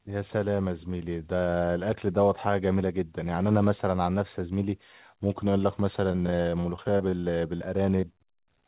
يا سلام يا زميلي ده الاكل دوت حاجه جميله جدا يعني انا مثلا عن نفسي يا زميلي ممكن اقول لك مثلا آه، ملوخيه بال- بالارانب